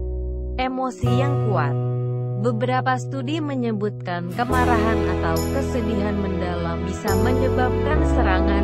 Emosi yang kuat Beberapa studi menyebutkan kemarahan atau kesedihan mendalam bisa menyebabkan serangan